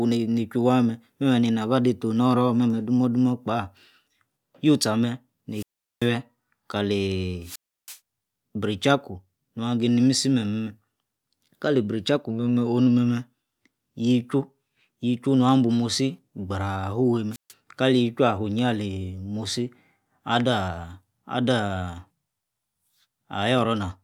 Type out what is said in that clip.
nichwur waah-meh, meh-meh nei-naba deito- noror meh-meh dumor dumor Kpah, whitcha ah-meh, yawie, kaliii- brijaku nuaginimisi meh-meh meh. kali brijaku meh-meh, onun meh-meh yichwu, yichuwu nua bumas̃i glorah õfufuei kali tichwu afunyi ali-musi adah, adah, ayoronah,